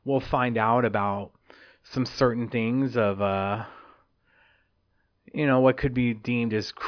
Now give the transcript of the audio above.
We'll find out about some certain things of uh, you know what could be deemed as